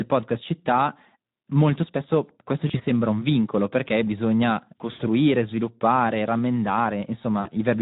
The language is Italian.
podcast città, molto spesso questo ci sembra un vincolo perché bisogna costruire, sviluppare, rammendare, insomma i verbi